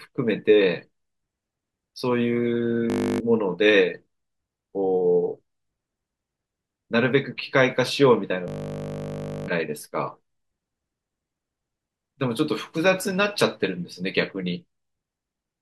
含めて、そういうもので、こう、なるべく機械化しようみたいなないですか。でもちょっと複雑になっちゃってるんですね、逆に。